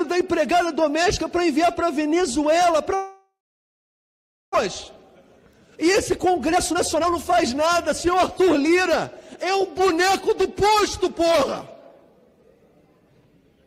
da empregada doméstica para enviar para a Venezuela para pessoas. E esse Congresso Nacional não faz nada, senhor Arthur Lira. É um boneco do posto, porra.